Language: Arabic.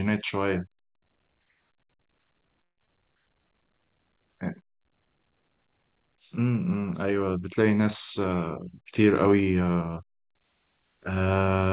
الجينات شوية أمم، أمم، ايوه بتلاقي ناس آه، كتير قوي آه، آه